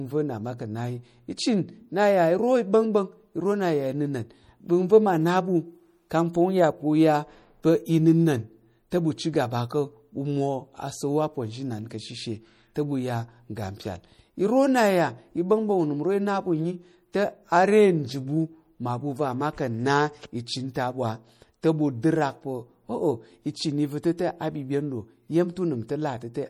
ivinve na maka na yi igechin naya iro i gbá̱ngbá̱ng iro na ya inana ivəngva̱ ma na ɓu kang pa̱ nya pa̱ u ta̱ pel na̱nən te ɓu cigaba ko ɓu mwo asa̱l- awu aponzhinan ka̱ shishe je ɓu ya uga mpyal iro na ya ìbá̱ngbá̱ng u nəm nro na nyi ta are uji ɓu mmabu va̱ ma ka̱ na i chen ta a ɓu te ɓu dər rak pa̱ o i chen iva̱ te abyen byen ro iya̱m to unəm to là to te